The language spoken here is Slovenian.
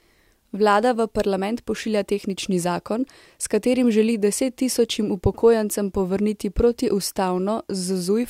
Vlada v parlament pošilja tehnični zakon, s katerim želi desettisočim upokojencem povrniti protiustavno z